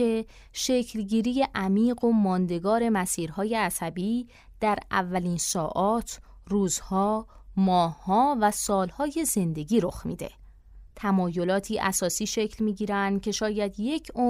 که شکلگیری عمیق و ماندگار مسیرهای عصبی در اولین ساعات، روزها، ماهها و سالهای زندگی رخ میده. تمایلاتی اساسی شکل می گیرن که شاید یک عمر